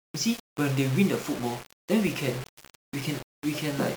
you see when they win the football then we can we can we can like